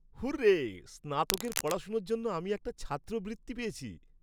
Hurray! স্নাতকের পড়াশোনার জন্য আমি একটা ছাত্রবৃত্তি পেয়েছি!